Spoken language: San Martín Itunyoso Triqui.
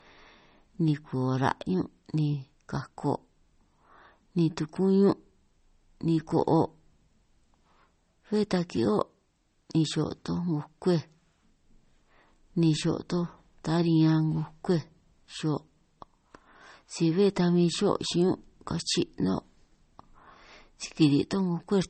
ni kora' ñun' ni kako ni tukuñun' ni ko'o', bé ta ki'hio' ni xo' toj 'ngo kwej ni xo' toj ta riñan 'ngo kwej xo', si bé ta min xo' xiñún' kachi' 'no' si kiri' toj 'ngo kwej